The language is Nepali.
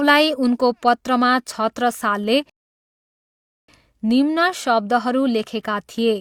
उनको पत्रमा छत्रसालले निम्न शब्दहरू लेखेका थिए।